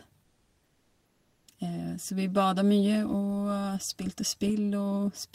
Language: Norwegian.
Så vi bada mye og spilte spill og